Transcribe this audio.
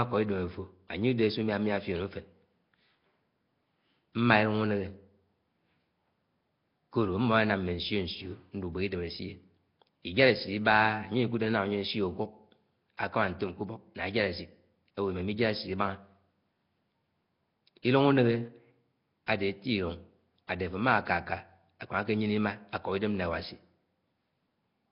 akó idẽm afó ánye ìdéhé sùmiámiá fien ùfeñ. Mma ilúng ùnéghẽ kóló àmí enám mme nsió-nsió nubẽhẽ idém esie I inyád esit ibáhã ányém, ikùdé nángá ányém asió àkùk áhámá ntoóm ké ubọk na ájád esit. Awó imó imi ijad esit ilúng adé afó ama kaká àkényéné imá àkób idém né Awasí-alá